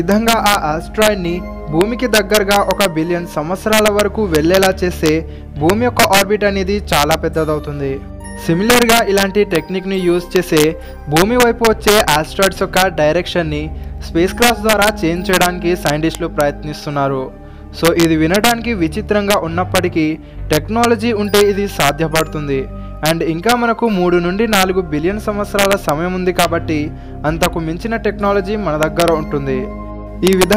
విధంగా ఆ ఆస్ట్రాయిడ్ని భూమికి దగ్గరగా ఒక బిలియన్ సంవత్సరాల వరకు వెళ్ళేలా చేస్తే భూమి యొక్క ఆర్బిట్ అనేది చాలా పెద్దదవుతుంది సిమిలర్గా ఇలాంటి టెక్నిక్ని యూజ్ చేసే భూమి వైపు వచ్చే ఆస్ట్రాయిడ్స్ యొక్క డైరెక్షన్ని స్పేస్ క్రాఫ్ట్ ద్వారా చేంజ్ చేయడానికి సైంటిస్టులు ప్రయత్నిస్తున్నారు సో ఇది వినడానికి విచిత్రంగా ఉన్నప్పటికీ టెక్నాలజీ ఉంటే ఇది సాధ్యపడుతుంది అండ్ ఇంకా మనకు మూడు నుండి నాలుగు బిలియన్ సంవత్సరాల సమయం ఉంది కాబట్టి అంతకు మించిన టెక్నాలజీ మన దగ్గర ఉంటుంది ఈ